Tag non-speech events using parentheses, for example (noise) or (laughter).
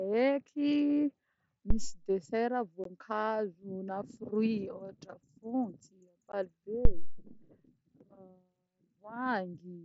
eky: misy desera vônkazo na fruits ôhatra fotsy, ampalibe, (hesitation) voangy,